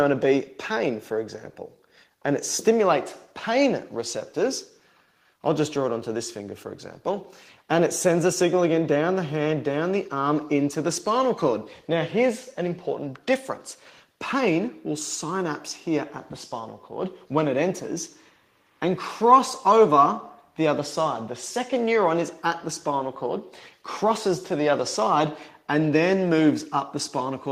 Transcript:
going to be pain, for example, and it stimulates pain receptors, I'll just draw it onto this finger, for example. And it sends a signal again down the hand, down the arm, into the spinal cord. Now here's an important difference. Pain will synapse here at the spinal cord when it enters and cross over the other side. The second neuron is at the spinal cord, crosses to the other side, and then moves up the spinal cord